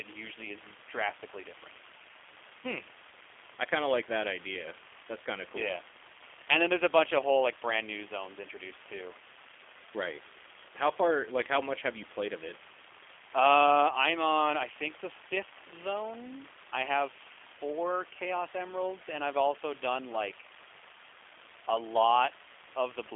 it usually is drastically different. Hmm. I kind of like that idea. That's kind of cool. Yeah. And then there's a bunch of whole like brand new zones introduced too. Right. How far like how much have you played of it? Uh I'm on I think the 5th zone. I have 4 chaos emeralds and I've also done like a lot of the